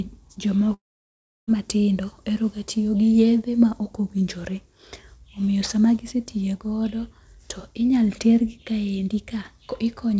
jomoko matindo ohero tiyo gi yedhe ma ok owinjore. Omiyo sama gisetiyogodo to inyal ter gi kaendi ka ikonyo